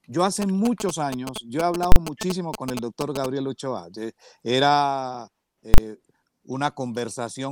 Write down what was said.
Yo hace muchos años, yo he hablado muchísimo con el doctor Gabriel Ochoa. Era eh, una conversación